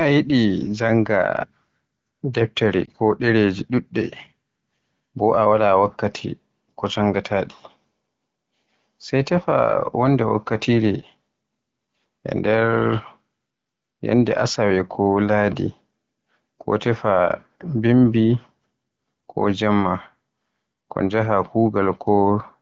a yiɗi jannga deftere ko ɗereji ɗuɗɗe bo a wala wakkati jannde nden, sai tefa wonde wakkati nder ñyalde asawe ko lahdi. Ko tefa bimbi ko jemma ko njaha kuugal ko